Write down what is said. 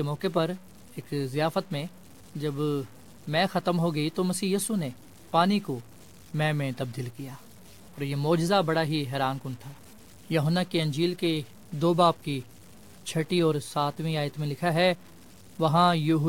موقع پر ایک ضیافت میں جب میں ختم ہو گئی تو مسی یسو نے پانی کو میں میں تبدیل کیا اور یہ معجزہ بڑا ہی حیران کن تھا یہنا کہ انجیل کے دو باپ کی چھٹی اور ساتویں آیت میں لکھا ہے وہاں یہودیوں